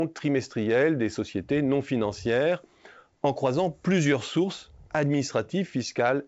trimestriel des sociétés non financières en croisant plusieurs sources administratives, fiscales